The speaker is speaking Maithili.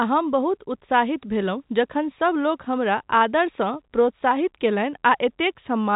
हम बहुत उत्साहित भेलहुँ जखन सबलोक हमरा आदरसँ प्रोत्साहित कयलनि आ एतेक सम्मान